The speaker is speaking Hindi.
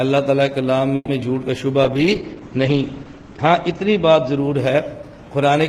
अल्लाह तला के कलाम में झूठ का शुबा भी नहीं हाँ इतनी बात ज़रूर है कुरान